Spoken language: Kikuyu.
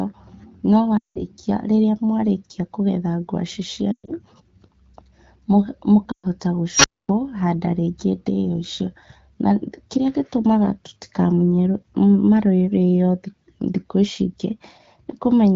no warĩkia rĩrĩa mwarĩkia kũgetha ngwacĩ cianyu, mũga mũkahota kũ handa rĩngĩ ndĩo icio, na kĩrĩa gĩtũmaga tũtikamunye mũrĩo thi thikũ ici ingĩ, nĩkũmenya